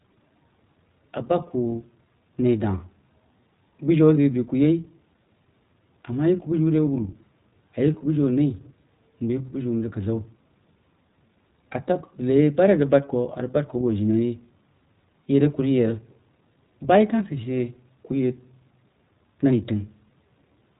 a bak ku re dah` bujiu a zəg bai ku yai ama yi ku bujiu re wura ayi ku bujiu anei mbai yi ku bujiu mri kad zau a təg nai ban a rig bəl kuh a bad kuh boo jini-a ri yeri a ku rig yeri baiyi ka sid she ku yed nan təng